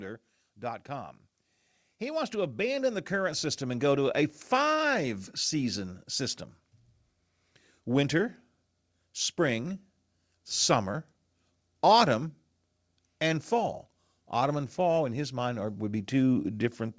thenewcalendar.com. He wants to abandon the current system and go to a five season system winter, spring, summer, autumn, and fall. Autumn and fall, in his mind, are, would be two different